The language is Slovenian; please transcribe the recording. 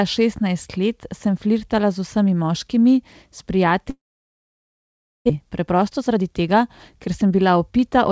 šestnajst let, sem flirtala z vsemi moškimi, s prijatelji preprosto zaradi tega, ker sem bila opita